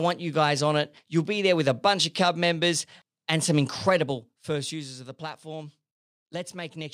want you guys on it. You'll be there with a bunch of Cub members and some incredible first users of the platform. Let's make next